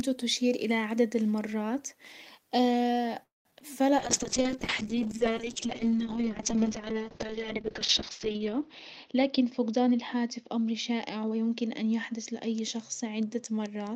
تشير الى عدد المرات فلا استطيع تحديد زلك لانه يعتمد على تجاربك الشخصية، لكن فقدان الهاتف امر شائع ويمكن ان يحدس لاي شخص عدة مرات